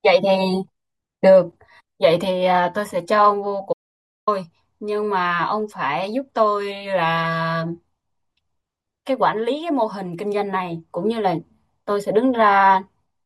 vậy thì được vậy thì à, tôi sẽ cho ông vô cổ tôi nhưng mà ông phải giúp tôi là cái quản lý cái mô hình kinh doanh này cũng như là tôi sẽ đứng ra